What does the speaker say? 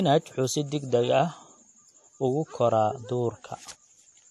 Spinach wuxuu si degdeg ah ugu koraa duurka.